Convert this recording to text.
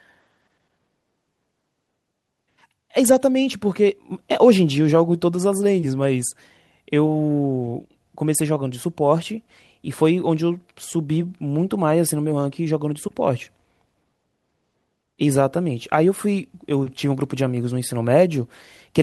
É Exatamente, porque é, hoje em dia eu jogo em todas as lanes, mas eu comecei jogando de suporte e foi onde eu subi muito mais assim no meu ranking jogando de suporte. Exatamente. Aí eu fui, eu tinha um grupo de amigos no ensino médio que